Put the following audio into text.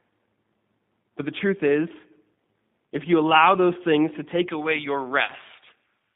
But the truth is, if you allow those things to take away your rest,